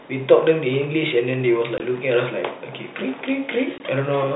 we talk them in English and then they was looking at us like okay I don't know